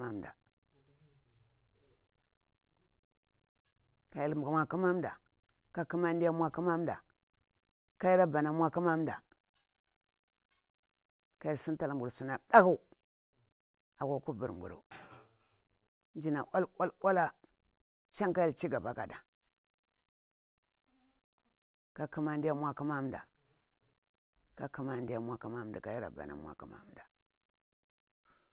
aƙamamdda ka hyel sinta lamburu suna ɗakku akwa kabur mburu mjina ol ol ola shang ka hyel chigaba kada ka ƙumande mau aƙamda ka ƙamande mau aƙumanda ya rabbana mau aƙamanda.